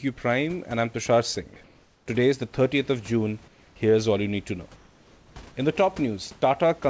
BQ Prime and I'm Tushar Singh. Today is the 30th of June. Here's all you need to know. In the top news, Tata